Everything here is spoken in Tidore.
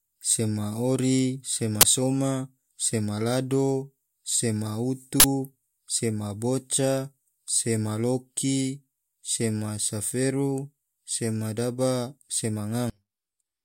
sema ori, sema soma, sema lado, sema utu, sema boca, sema loki, sema saferu, sema daba sema ngang.